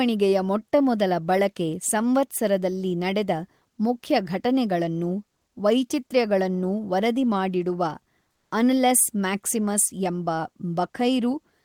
ಬರೆವಣಿಗೆಯ ಮೊಟ್ಟಮೊದಲ ಬಳಕೆ ಸಂವತ್ಸರದಲ್ಲಿ ನಡೆದ ಮುಖ್ಯ ಘಟನೆಗಳನ್ನೂ ವೈಚಿತ್ರ್ಯಗಳನ್ನೂ ವರದಿಮಾಡಿಡುವ ಆನಲೆಸ್ ಮ್ಯಾಕ್ಸಿಮಸ್ ಎಂಬ ಬಖೈರು